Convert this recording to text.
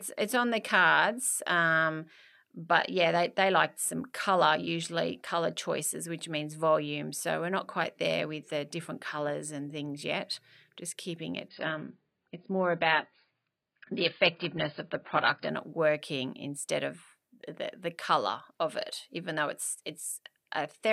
it's on the cards. Um, but yeah, they, they liked some colour, usually colour choices, which means volume. So we're not quite there with the different colours and things yet. Just keeping it. Um, it's more about the effectiveness of the product and it working instead of the, the colour of it. Even though it's it's a